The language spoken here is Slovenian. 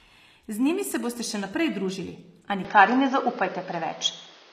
Z njimi se boste še naprej družili, a nikar jim ne zaupajte preveč.